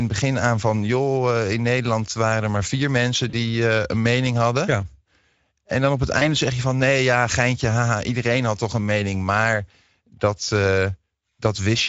het begin aan van, joh, in Nederland waren er maar vier mensen die een mening hadden. Ja. En dan op het einde zeg je van, nee, ja, geintje, haha, iedereen had toch een mening, maar dat, dat wist